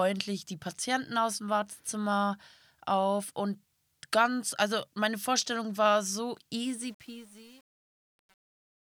freundlich die Patienten aus dem Wartezimmer auf und ganz, also meine Vorstellung war so easy peasy. Und dann, wo du das